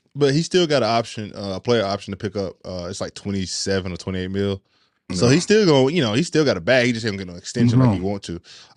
but he still got an option, uh, a player option to pick up. Uh, it's like twenty seven or twenty eight mil. So he's still going. You know, he's still got a bag. He just ain't getting get no extension like he mm-hmm. want to.